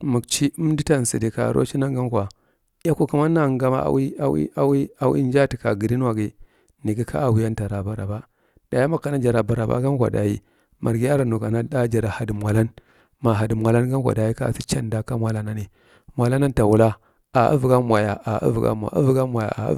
magci amda tansadi ku rocinnangankwa, eyeku kamanna ngama, a ui, a ui, a ui a ui jaiyata ka ga danwagi nagi a ahawya tara baraba. Dayi makana jara bara bagankwa dayi marghi are mukana ɗa jadi hadi mwalan. Ma hadi mwalang ankwa, dayi kasa caudakamwalanani, mwalanan ta wula avugan mwaya? A avugan mwa, avugan mwaya a